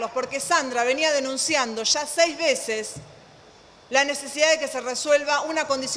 porque Sandra venía denunciando ya seis veces la necesidad de que se resuelva una condición